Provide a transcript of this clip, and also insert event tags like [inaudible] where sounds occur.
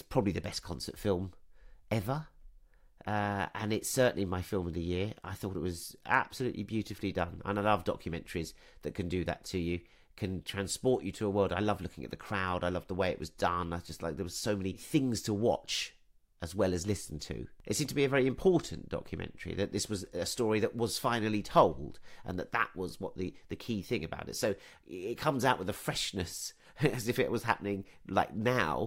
probably the best concert film ever. Uh, and it's certainly my film of the year. I thought it was absolutely beautifully done, and I love documentaries that can do that to you, can transport you to a world. I love looking at the crowd. I love the way it was done. I just like there was so many things to watch as well as listen to. It seemed to be a very important documentary that this was a story that was finally told, and that that was what the the key thing about it. So it comes out with a freshness [laughs] as if it was happening like now